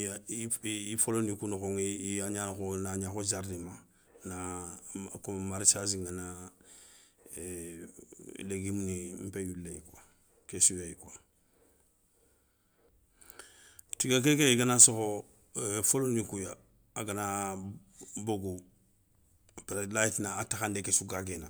i folonikou nokhoŋa i ya gnana kho nagna kho jardi ma na komo marassaguiŋa na légumni npéyou léyi kouwa ké sou yéyi kwa. Tiga kéké i gana sokho foloni kouya, agana bogou après lay tini a takhandé ké sou gaguéné